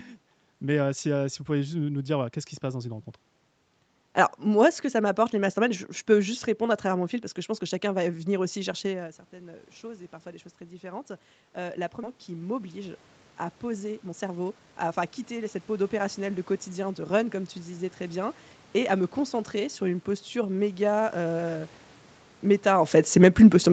Mais euh, euh, si, vous pouvez juste nous dire qu'est-ce qui se passe dans une rencontre alors, moi, ce que ça m'apporte, les masterminds, je, peux juste répondre à travers mon fil parce que je pense que chacun va venir aussi chercher certaines choses et parfois des choses très différentes. la première qui m'obligent à poser mon cerveau, à, enfin, quitter cette peau d'opérationnel de quotidien, de run, comme tu disais très bien, et à me concentrer sur une posture méga. Euh, méta en fait, c'est même plus une posture